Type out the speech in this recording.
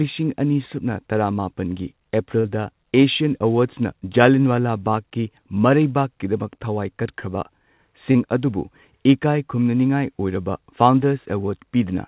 ꯂꯤꯁꯤꯡ ꯑꯅꯤ ꯁꯨꯞꯅ ꯇꯔꯥ ꯃꯥꯄꯟꯒꯤ ꯑꯦꯄ꯭ꯔꯤꯜꯗ ꯑꯦꯁꯤꯌꯥꯟ ꯑꯦꯋꯥꯔꯗꯁꯅ ꯖꯂꯤꯌꯥꯟꯋꯥꯂꯥ ꯕꯥꯒꯀꯤ ꯃꯔꯩꯕꯥꯛꯀꯤꯗꯃꯛ ꯊꯋꯥꯏ ꯀꯠꯈ꯭ꯔꯕꯁꯤꯡ ꯑꯗꯨꯕꯨ ꯏꯀꯥꯏ ꯈꯨꯝꯅꯅꯤꯉꯥꯏ ꯑꯣꯏꯔꯕ ꯐꯥꯎꯟꯗꯔꯁ ꯑꯦꯋꯥꯔꯗ ꯄꯤꯗꯨꯅ